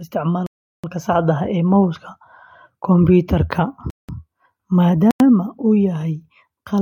isticmaalka saxda ah ee mouse-ka kombiyuutarka, maadaama uu yahay qalab